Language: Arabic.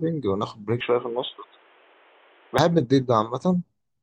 شوبينج وناخد بريك شوية في النص بحب الديت ده عامة